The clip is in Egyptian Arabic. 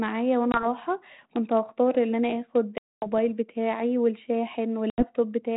وانا راحة كنت هختار أن انا اخد الموبايل بتاعي و الشاحن والاب توب